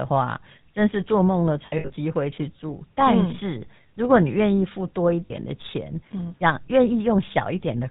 话，真是做梦了才有机会去住。但是如果你愿意付多一点的钱，嗯，养愿意用小一点的